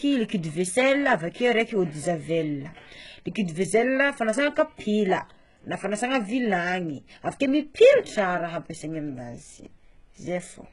liquide vaisselle avakeo raiky eau de javel liquide vaisselle fanasana kapila na fanasana vilany avakeo mipilatra raha ampiasainy aminazy zay fôgna.